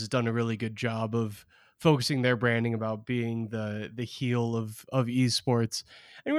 has done a really good job of focusing their branding about being the the heel of of esports and